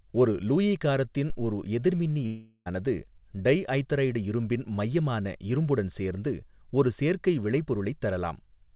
ஒரு லூயி காரத்தின் ஒரு எதிர்மின்னி இரட்டையானது டைஐதரைடு இரும்பின் மையமான இரும்புடன் சேர்ந்து ஒரு சேர்க்கை விளைபொருளைத் தரலாம்